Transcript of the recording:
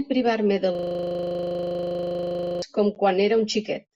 privar-me del com quan era un xiquet.